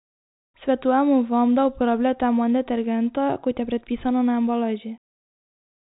Svetujemo vam, da uporabljate manj detergenta, kot je predpisano na embalaži.